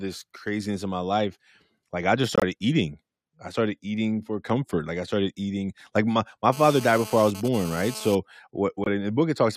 this craziness in my life, like I just started eating. I started eating for comfort. Like I started eating. Like my my father died before I was born, right? So what what in the book it talks